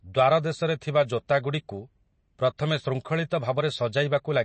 ଦ୍ୱାର ଦେଶରେ ଥିବା ଜୋତାଗୁଡ଼ିକୁ, ପ୍ରଥମେ ଶୃଙ୍ଖଳିତ ଭାବରେ ସଜାଇବାକୁ